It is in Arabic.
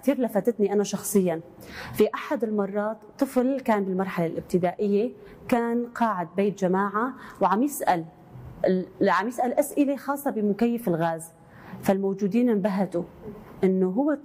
كثير لفتتني أنا شخصيا في أحد المرات طفل كان بالمرحلة الابتدائية كان قاعد بيت جماعة وعم يسأل عم يسأل أسئلة خاصة بمكيف الغاز فالموجودين انبهتوا انه هو